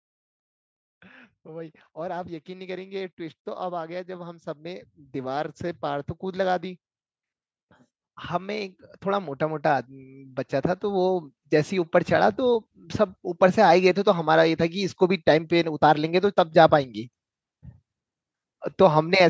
वही और आप यकीन नहीं करेंगे ट्विस्ट तो अब आ गया जब हम सबने दीवार से पार तो कूद लगा दी हमें एक थोड़ा मोटा मोटा बच्चा था तो वो जैसे ही ऊपर चढ़ा तो सब ऊपर से आए गए थे तो हमारा ये था कि इसको भी टाइम पे उतार लेंगे तो तब जा पाएंगी तो हमने